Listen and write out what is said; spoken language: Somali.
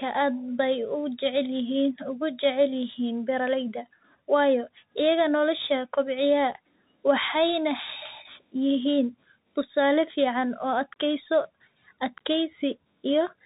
waxaay yihiin tusaale fican oo dakeysi iyo